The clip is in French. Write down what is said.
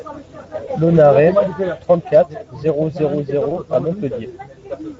Lunaret, trente-quatre, zéro zéro zéro à Montpellier